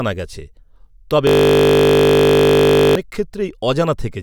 জানা গেছে। তবে, অনেক ক্ষেত্রেই অজানা থেকে